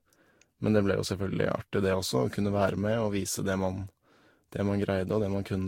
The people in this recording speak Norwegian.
Men det ble jo selvfølgelig artig, det også, å kunne være med og vise det man det man greide, og det man kunne.